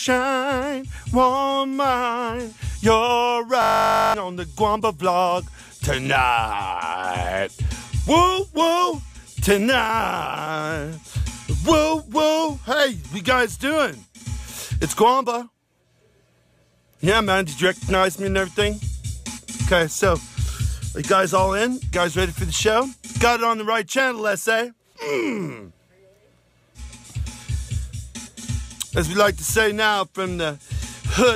shine, warm mine. You're riding on the Gwamba vlog tonight. Woo, woo, tonight. Woo, woo. Hey, you guys doing? It's Gwamba. Yeah, man, did you recognize me and everything? Okay, so, you guys all in? You guys ready for the show? Got it on the right channel, let's say. Mm. As we like to say now, from the hood